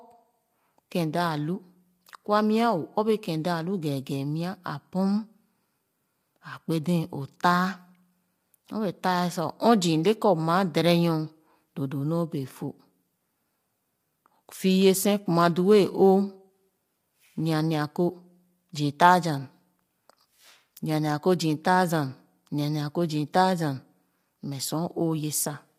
kèn daalu kwa mia o ɔp ye kèn daalu keeke mia a pɔm a kpè dee o tah so wɛɛ tah sa o ɔɔ zii le kup maa dere nyor doo doo nu o bee fo fii ye sen kuma du wɛɛ o’o nia-nia kor zii thousand nia-nia kor zii thousand mmɛ sor o’o ye sa.